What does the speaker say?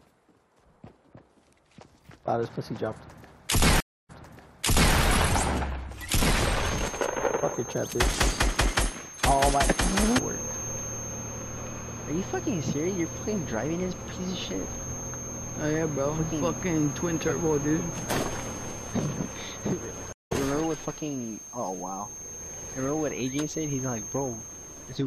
Wow, this pussy dropped. your trap, dude. Oh my. Are you fucking serious? You're fucking driving this piece of shit. Oh yeah, bro. Fucking, fucking twin turbo, dude. remember what fucking. Oh wow. I remember what Adrian said. He's like, bro, to